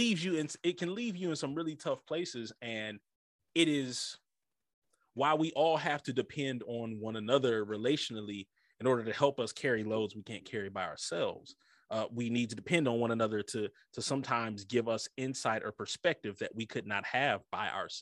leaves you in it can leave you in some really tough places, and it is why we all have to depend on one another relationally in order to help us carry loads we can't carry by ourselves. Uh, we need to depend on one another to to sometimes give us insight or perspective that we could not have by